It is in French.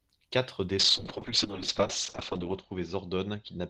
Quatre des sont propulsés dans l'espace, afin de retrouver Zordon, kidnappé